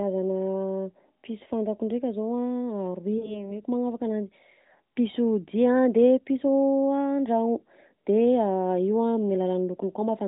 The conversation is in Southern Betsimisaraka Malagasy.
Karazanà piso fantako ndraika zao a aroy haiko magnavaka ananjy: pisodia, de piso an-dragno; de io a amin'ny alalan'ny lokony koa ma